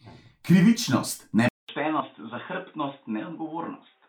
Krivičnost, nepoštenost, zahrbtnost, neodgovornost.